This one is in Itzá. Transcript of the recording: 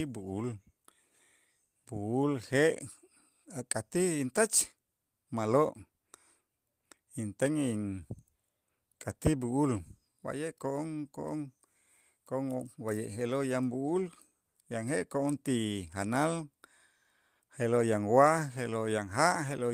b'u'ul b'u'ul je' ak'atij intech ma'lo', inten ink'atij b'u'ul wa'ye' ko'on ko'on ko'on wa'ye' je'lo' yan b'u'ul yan je' ko'on ti janal je'lo' yan waj, je'lo' yan ja', je'lo'